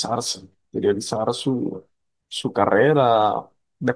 exteriorizar su, su carrera. Después